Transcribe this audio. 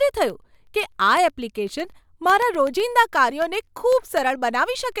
થયું કે આ એપ્લિકેશન મારા રોજિંદા કાર્યોને ખૂબ સરળ બનાવી શકે